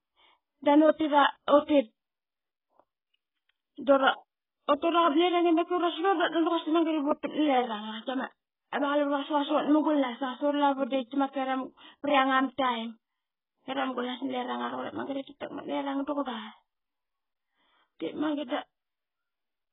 i qaita ma qalavet i qaiti quasik mangat ip ura takmat naleranga i qaita ma qalavut i qaiti quasik ut mungalnas i qasa ura lavu de qaiti makai prionga ama taim i ramungalnas naleranga ruqura ip mangat ip tatakmat nerang tuqura. Dep mangat da